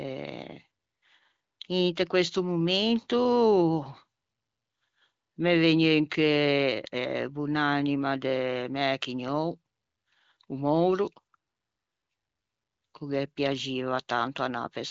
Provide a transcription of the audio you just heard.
Inte questo momento me vëgne in cheu bonanima de mæ cugnou o Mouro che ghe piaxeiva tanto